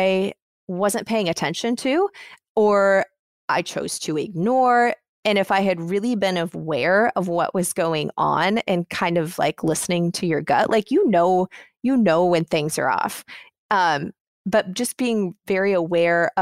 i wasn't paying attention to or I chose to ignore and if I had really been aware of what was going on and kind of like listening to your gut, like you know, you know when things are off. Um, but just being very aware